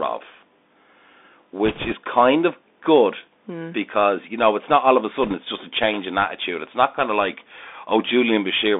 of, which is kind of good mm. because, you know, it's not all of a sudden, it's just a change in attitude. It's not kind of like, oh, Julian Bashir